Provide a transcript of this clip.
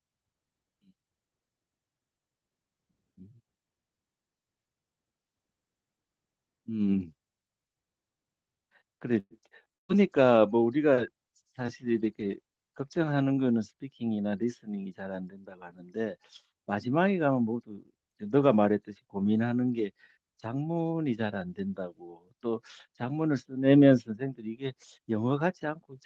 음. 그래 보니까 뭐 우리가 사실 이렇게 걱정하는 거는 스피킹이나 리스닝이 잘 안 된다고 하는데 마지막에 가면 모두 너가 말했듯이 고민하는 게 작문이 잘 안 된다고 또 작문을 써내면 선생들이 이게 영어 같지 않고